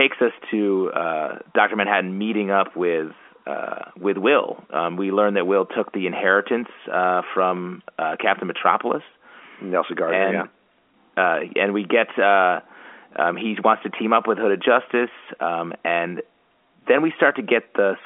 takes us to uh, Doctor Manhattan meeting up with uh, with Will. Um, we learn that Will took the inheritance uh, from uh, Captain Metropolis, Nelson Gardner, and, yeah. Uh, and we get uh, um, he wants to team up with Hooded Justice, um, and then we start to get the